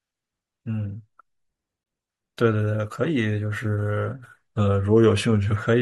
嗯。对对对，可以，就是，呃，如果有兴趣，可以